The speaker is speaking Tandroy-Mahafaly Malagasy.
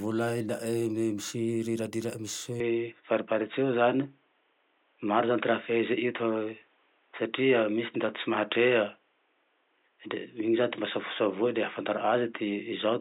vola ilae, misy riradrirany misy fariparitse igny io zane, maro zane ty raha fehezy ito satria misy tsy ndaty ts maha trea, de mba iny zane ty mba safosafoe, le ahafantara aze hoe hoy ty zao